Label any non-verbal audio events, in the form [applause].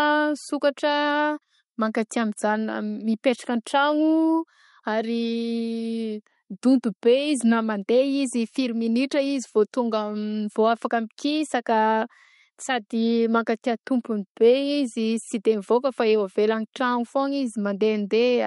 sokatra mankatia mijanona mipetraka an-tragno ary [hesitation] donto be izy na mandeha izy firy minitra izy vao tonga m [hesitation] vao afaka mikisaka sady mankatia tompony be izy sy de mivaoka fa eo avelagny tragno foagna izy mandendea